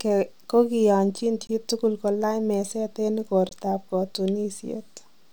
ko kiyanjin chitukul kolany meset en ikortab katunisiet